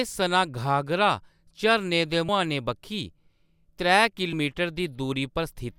सनाघागरा झरने दे मुहाने बक्खी त्रै किल्लोमीटर दी दूरी पर स्थित